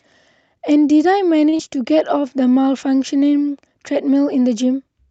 and did I manage to get off the malfunctioning treadmill in the gym